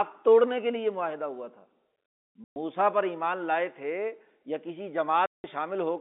توڑنے کے لیے معاہدہ ہوا تھا موسا پر ایمان لائے تھے یا کسی جماعت شامل ہو